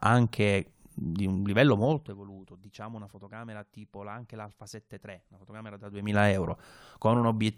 anche di un livello molto evoluto, diciamo una fotocamera tipo anche l'Alfa 7 III, una fotocamera da 2000 euro, con un